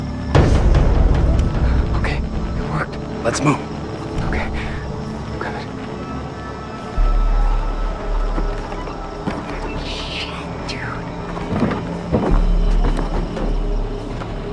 Let's move. Okay.